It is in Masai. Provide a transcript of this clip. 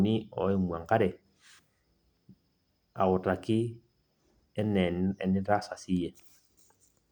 oimu enkare, autaki enaa enitaasa siyie.